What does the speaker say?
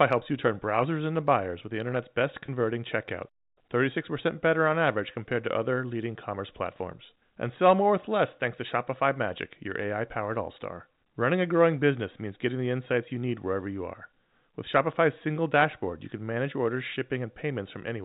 helps you turn browsers into buyers with the internet's best converting checkout, 36% better on average compared to other leading commerce platforms. And sell more with less thanks to Shopify Magic, your AI powered all star. Running a growing business means getting the insights you need wherever you are. With Shopify's single dashboard, you can manage orders, shipping, and payments from